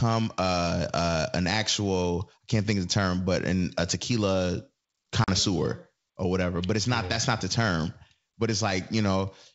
become uh, uh an actual, I can't think of the term, but an, a tequila connoisseur or whatever. But it's not, that's not the term. But it's like, you know,